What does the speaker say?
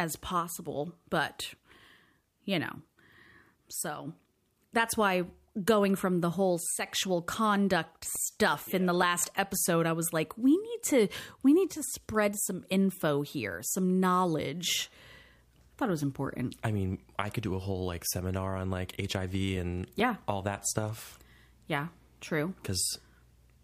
as possible, but you know. So that's why going from the whole sexual conduct stuff yeah. in the last episode I was like we need to we need to spread some info here, some knowledge. I thought it was important. I mean, I could do a whole like seminar on like HIV and yeah, all that stuff. Yeah, true. Cuz